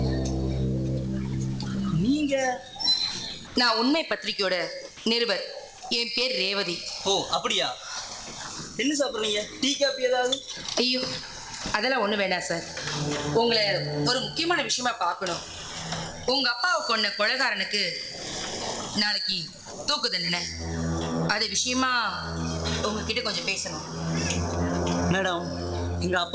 நான் உண்மை பத்திரிகையோட நிருபர் என் பேர் ரேவதி ஓ அப்படியா என்ன சாப்பிட்றீங்க டீ காப்பி ஏதாவது ஐயோ அதெல்லாம் ஒன்றும் வேண்டாம் சார் உங்களை ஒரு முக்கியமான விஷயமா பார்க்கணும் உங்கள் அப்பாவை கொண்ட கொலகாரனுக்கு நாளைக்கு தூக்கு தண்டனை அது விஷயமா உங்ககிட்ட கொஞ்சம் பேசணும் மேடம் எங்கள் அப்பாவை